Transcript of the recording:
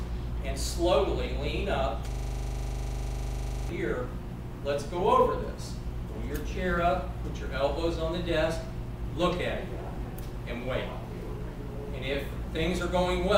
and slowly lean up, here, let's go over this. Pull your chair up, put your elbows on the desk, look at it, and wait. And if things are going